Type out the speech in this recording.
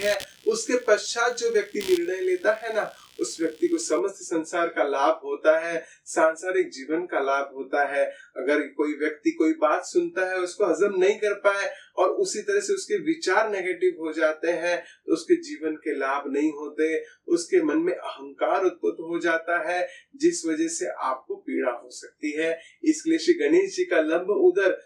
है उसके पश्चात जो व्यक्ति निर्णय लेता है ना उस व्यक्ति को समस्त संसार का लाभ होता है सांसारिक जीवन का लाभ होता है अगर कोई व्यक्ति कोई बात सुनता है उसको हजम नहीं कर पाए और उसी तरह से उसके विचार नेगेटिव हो जाते हैं तो उसके जीवन के लाभ नहीं होते उसके मन में अहंकार उत्पन्न हो जाता है जिस वजह से आपको पीड़ा हो सकती है इसलिए श्री गणेश जी का लंब उदर